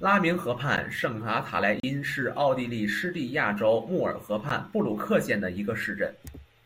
拉明河畔圣卡塔赖因是奥地利施蒂利亚州穆尔河畔布鲁克县的一个市镇。